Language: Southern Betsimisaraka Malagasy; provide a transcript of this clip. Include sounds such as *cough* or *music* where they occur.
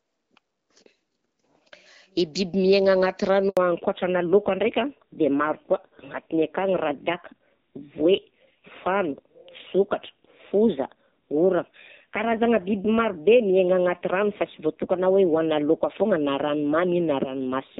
*noise* I biby miaigna agnaty rano ankoatranà laoka ndraika de maro koa, agnatiny akagny radàka, voey, fano, sokatra, foza, oragna, karazagna biby marobe miaigna agnaty rano fa sy voatokana hoe hohanina laoka foagna na ranomamy io na ranomasina.